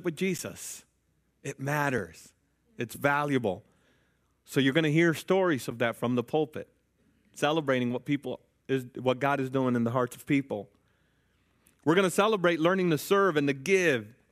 with Jesus. It matters, it's valuable. So you're going to hear stories of that from the pulpit, celebrating what people is what God is doing in the hearts of people. We're going to celebrate learning to serve and to give